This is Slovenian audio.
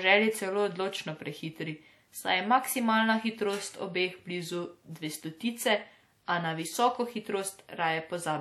želji celo odločno prehitri, saj je maksimalna hitrost obeh blizu dvestotice, a na visoko hitrost raje